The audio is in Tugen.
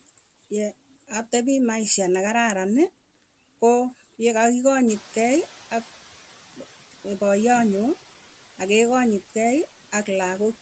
Yeatepii maisha nekararani koo yekakikanyitkei ak poiyoo nyuu akekanyitkei ak lakook